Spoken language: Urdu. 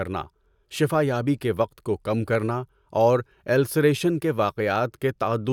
کرنا، شفا یابی کے وقت کو کم کرنا اور السریشن کے واقعات کے تعدد